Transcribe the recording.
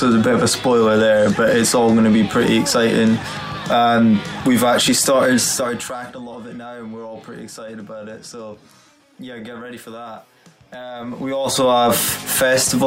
so there's a bit of a spoiler there, but it's all going to be pretty exciting. And we've actually started started tracking a lot of it now, and we're all pretty excited about it. So, yeah, get ready for that. Um, we also have festivals